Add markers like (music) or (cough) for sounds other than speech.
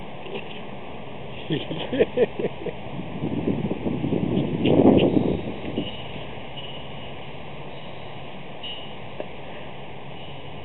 (laughs)